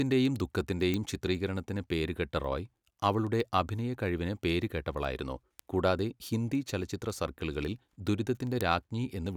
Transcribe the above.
ദുഃഖത്തിന്റെയും ചിത്രീകരണത്തിന് പേരുകേട്ട റോയ്, അവളുടെ അഭിനയ കഴിവിന് പേരുകേട്ടവളായിരുന്നു, കൂടാതെ ഹിന്ദി ചലച്ചിത്ര സർക്കിളുകളിൽ ദുരിതത്തിന്റെ രാജ്ഞി എന്ന്